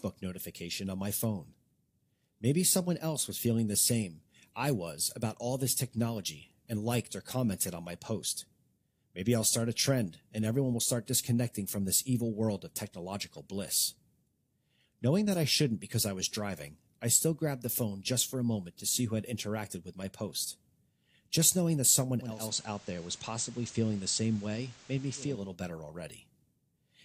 notification on my phone. Maybe someone else was feeling the same I was about all this technology and liked or commented on my post. Maybe I'll start a trend and everyone will start disconnecting from this evil world of technological bliss. Knowing that I shouldn't because I was driving, I still grabbed the phone just for a moment to see who had interacted with my post. Just knowing that someone else out there was possibly feeling the same way made me feel a little better already.